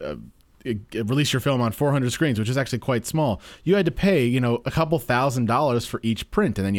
uh, release your film on 400 screens, which is actually quite small. You had to pay, you know, a couple thousand dollars for each print, and then you